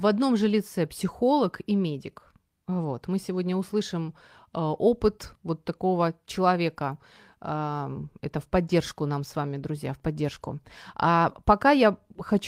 одном же лице психолог и медик. Вот, мы сегодня услышим э, опыт вот такого человека, это в поддержку нам с вами, друзья, в поддержку. А пока я хочу